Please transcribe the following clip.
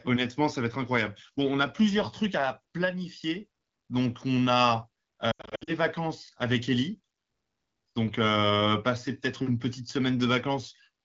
honnêtement, ça va être incroyable. Bon, on a plusieurs trucs à planifier. Donc, on a euh, les vacances avec Ellie. Donc, euh, passer peut-être une petite semaine de vacances,